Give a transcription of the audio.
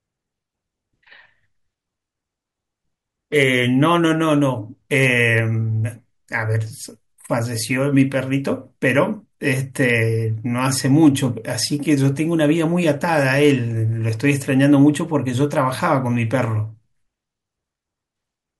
Eh, no, no, no, no. Eh, a ver, s- falleció mi perrito, pero este, no hace mucho, así que yo tengo una vida muy atada a él, lo estoy extrañando mucho porque yo trabajaba con mi perro.